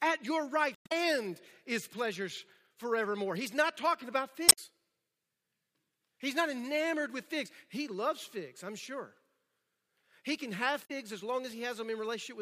At your right hand is pleasures forevermore. He's not talking about figs. He's not enamored with figs. He loves figs, I'm sure. He can have figs as long as he has them in relationship with